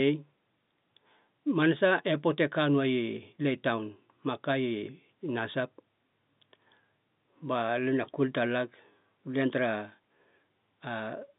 lae. Manasa epot e kann noai lae taun ma kai nazab. Balia na koul talag, len tara a